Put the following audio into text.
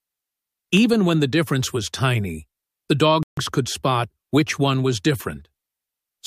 Even when the difference was tiny, the dogs could spot which one was different,